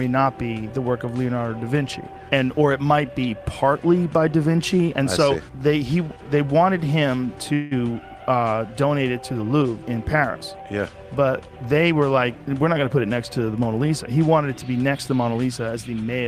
may not be the work of Leonardo da Vinci. And, or it might be partly by da Vinci. And I so see. they, he, they wanted him to uh, it to the Louvre in Paris. Yeah. But they were like, we're not going to put it next to the Mona Lisa. He wanted it to be next to the Mona Lisa as the male